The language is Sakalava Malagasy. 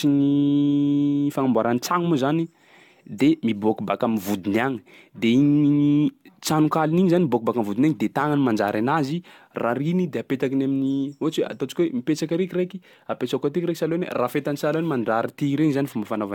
ny fagnamboarany tragno moa zany de miboaky baka am'vodiny agny. De igny igny tsanonkalany igny zany miboaky baka am'vodiny agny de tagnany manjary anazy, rariany i de apetakiny amin'ny ohatsy hoe ataontsika hoe mipetsaky ariky raiky, apetsako atiky raiky; sahalan'ny hoe rafetany sara ny mandrary tihy regny zany fomba fanaovany